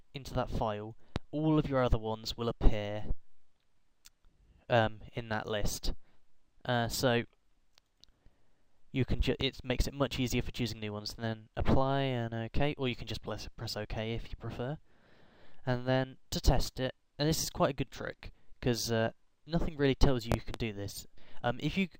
into that file, all of your other ones will appear um, in that list. Uh, so you can it makes it much easier for choosing new ones. And then apply and OK, or you can just press, press OK if you prefer. And then to test it, and this is quite a good trick because uh, nothing really tells you you can do this. Um, if you